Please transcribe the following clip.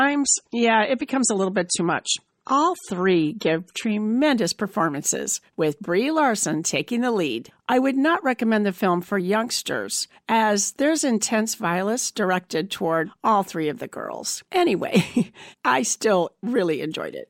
times, yeah, it becomes a little bit too much. All three give tremendous performances, with Brie Larson taking the lead. I would not recommend the film for youngsters, as there's intense violence directed toward all three of the girls. Anyway, I still really enjoyed it.